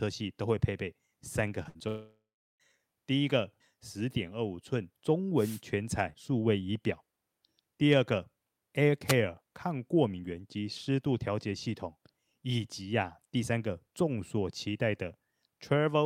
车系都会配备三个很重第一个，十点二五寸中文全彩数位仪表；第二个。AirCare 抗过敏原及湿度调节系统，以及啊第三个众所期待的 Travel